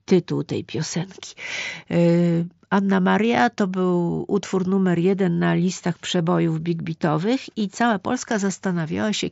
tytuł tej piosenki. E, Anna Maria to był utwór numer jeden na listach przebojów big beatowych i cała Polska zastanawiała się,